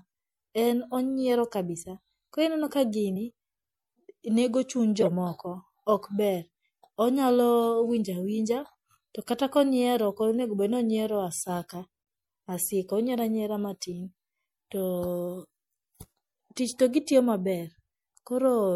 en onyiero kabisa, koro ineno ka gini, nego chuny jomoko, ok ber onyalo winjo awinja to kata konyiero okonego bedni onyiero asaka asika , onyiero anyiera matin, too tich to gitiyo maber, koro